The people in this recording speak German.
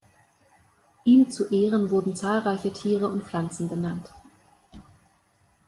Ihm zu Ehren wurden zahlreiche Tiere und Pflanzen benannt.